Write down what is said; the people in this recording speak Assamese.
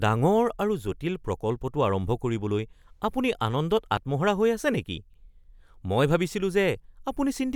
ডাঙৰ আৰু জটিল প্ৰকল্পটো আৰম্ভ কৰিবলৈ আপুনি আনন্দত আত্মহাৰা হৈ আছে নেকি? মই ভাবিছিলো যে আপুনি